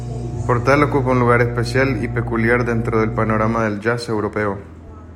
Portal ocupa un lugar especial y peculiar dentro del panorama del jazz europeo.